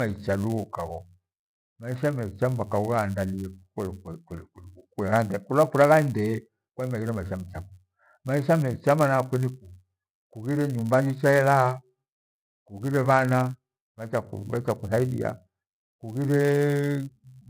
ichadu ghokagho. Maisha mecha mpaka ughaandalie kweli kweli kole kwaghaendee, maisha mecha maana yakwe ni ku kughire nyumbanjicha ye laa. Kughire bhana bhakyakuthaidia, kughire mea